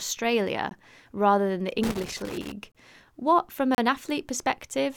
Australia rather than the English league. What, from an athlete perspective,